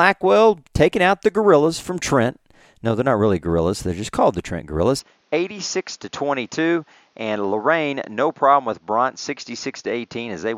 Blackwell taking out the Gorillas from Trent, no, they're not really gorillas. They're just called the Trent Gorillas. 86 to 22, and Loraine, no problem with Bronte, 66 to 18 as they